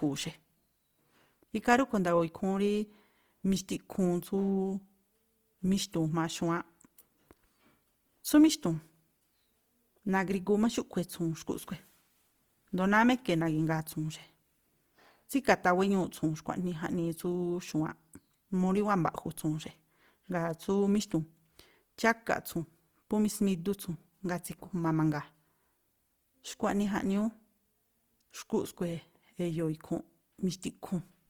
xe. Ikhaa rúꞌkhui̱ nda̱yo̱o̱ ikhúún rí mixtiꞌkhu̱u̱n tsúúú míxtu̱u̱n jma̱a xu̱wáánꞌ. Tsú míxtu̱u̱n, na̱grigu má xúꞌkhui̱ tsu̱wu̱u̱n xkúꞌ skui̱, jndo̱ náá má e̱ke̱ na̱gi̱ngaa tsu̱wu̱u̱n. tsíka̱taa wéñuuꞌ tsu̱wu̱u̱n xkua̱ꞌnii jaꞌnii tsúúú xu̱wáánꞌ, numuu rí wáa̱ mba̱ꞌju̱ tsu̱wu̱u̱n xe. Ngáa̱ tsú míxtu̱u̱n, chákaꞌ tsu̱wu̱u̱n, phú mismídú tsu̱wu̱u̱n, ngáa̱ tsíkujma mangaa. Xkua̱ꞌnii jaꞌñúú xkúꞌ skue̱ e̱yo̱o̱ ikhúúnꞌ, mixtiꞌkhuu̱n.